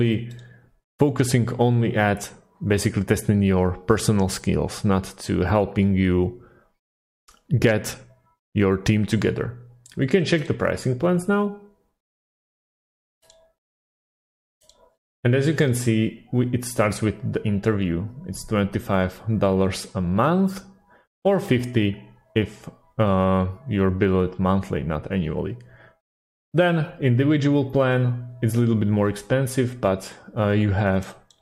focusing only at basically testing your personal skills, not to helping you get your team together. We can check the pricing plans now. And as you can see, we, it starts with the interview. It's $25 a month or 50 if uh, you're billed monthly, not annually. Then individual plan is a little bit more expensive, but uh, you have